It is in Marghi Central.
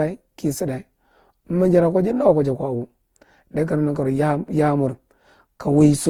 ki sada. Amdan jada kwa janna wakwa ja kwa a’u. dayi ka naga nankaro ya ha yaha mur, ka wauso